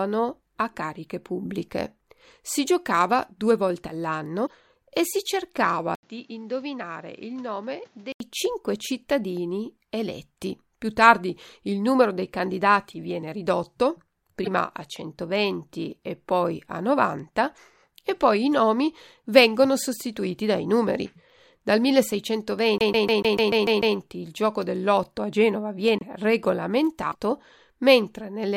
a cariche pubbliche. Si giocava due volte all'anno e si cercava di indovinare il nome dei cinque cittadini eletti. Più tardi il numero dei candidati viene ridotto prima a 120 e poi a 90 e poi i nomi vengono sostituiti dai numeri. Dal 1620 il gioco del lotto a Genova viene regolamentato, mentre nelle